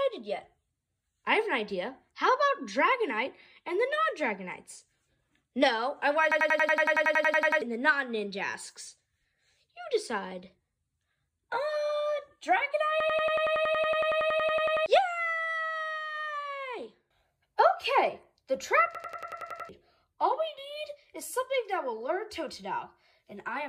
decided yet. I have an idea. How about Dragonite and the non-Dragonites? No, I want and the non-Ninjasks. You decide. Uh, Dragonite Yay! Okay, the trap made. All we need is something that will lure Totodile, and I have